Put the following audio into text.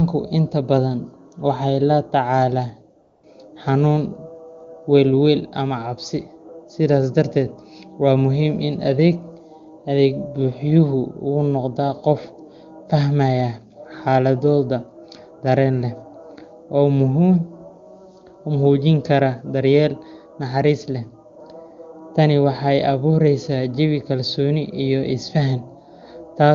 inta badan waxay la tacaalayaan xanuun, welwel ama cabsi, sidaas darteed waa muhiim in adeeg bixiyuhu uu noqdo qof fahmaya xaaladdooda, dareen leh, oo u muujin kara daryeel naxariis leh. Tani waxay abuureysaa jawi kalsooni iyo isfahan,